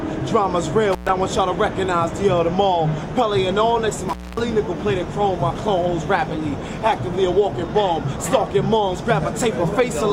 Drama's real, I want y'all to recognize the other mall. Pelly and all next to my belly, nickel plated chrome, my clones rapidly. Actively a walking bomb, stalking moms, grab a tape, of face, and